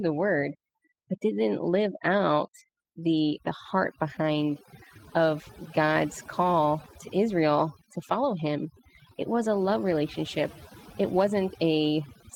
the word, but didn't live out the the heart behind of God's call to Israel to follow him. It was a love relationship. It wasn't a